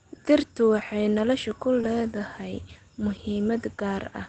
Dhirtu waxay nolosha ku leedahay muhiimad gaar ah.